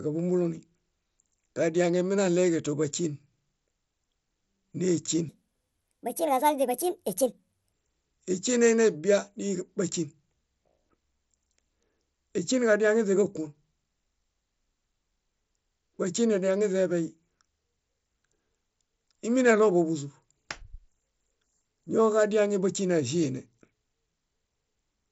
káḃomboloni. Kadiaŋe menaɭeġe tóḃaśen, néśen. Báśen kazualeźe báśen, éśen. Éśen einiebia níbaśen. Éśenġadiaŋeźeġákuon, báśen ediaŋeźe eḃey: imineɭoḃo buzuṗ, ñoġadiaŋe báśenaĵeene.